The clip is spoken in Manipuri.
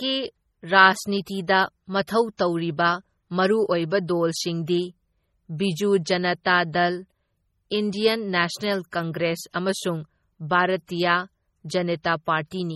ꯔꯥꯖꯅꯤꯇꯤꯗ ꯃꯊꯧ ꯇꯧꯔꯤꯕ ꯃꯔꯨ ꯑꯣꯏꯕ ꯗꯣꯜꯁꯤꯡꯗꯤ Biju Janata Dal, Indian National Congress ꯑꯃꯁꯨꯡ ꯚꯥꯔꯇꯤꯌ ꯖꯅꯇꯥ ꯄꯥꯔꯇꯤꯅꯤ꯫